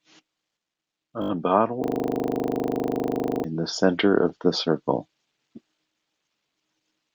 A bottle in the center of the circle.